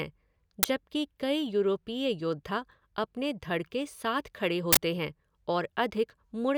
हैं, जबकि कई यूरोपीय योद्धा अपने धड़ के साथ खड़े होते हैं और अधिक मुड़े